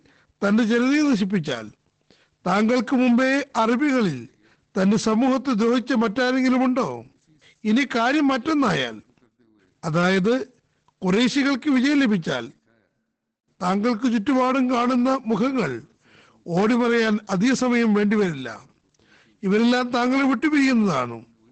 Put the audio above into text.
തൻ്റെ ജനതയെ നശിപ്പിച്ചാൽ താങ്കൾക്ക് മുമ്പേ അറബികളിൽ തൻ്റെ സമൂഹത്തെ ദ്രോഹിച്ച മറ്റാരെങ്കിലും ഉണ്ടോ ഇനി കാര്യം മറ്റൊന്നായാൽ അതായത് കുറേശികൾക്ക് വിജയം ലഭിച്ചാൽ താങ്കൾക്ക് ചുറ്റുപാടും കാണുന്ന മുഖങ്ങൾ ഓടിമറയാൻ അധിക സമയം വേണ്ടിവരില്ല ഇവരെല്ലാം താങ്കളെ വിട്ടുപിരിയുന്നതാണ്